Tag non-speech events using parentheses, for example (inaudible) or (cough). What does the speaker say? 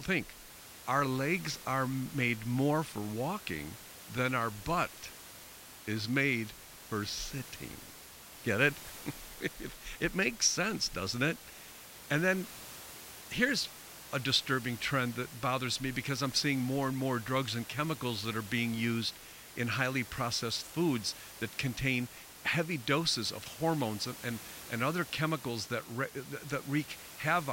Think. Our legs are made more for walking than our butt is made for sitting. Get it? (laughs) it makes sense, doesn't it? And then here's a disturbing trend that bothers me because I'm seeing more and more drugs and chemicals that are being used in highly processed foods that contain heavy doses of hormones and, and, and other chemicals that, re, that wreak havoc